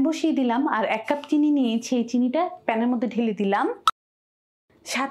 বসিয়ে দিলাম আর এক কাপ চিনি নিয়েছি এই চিনিটা প্যানের মধ্যে ঢেলে দিলাম সাথে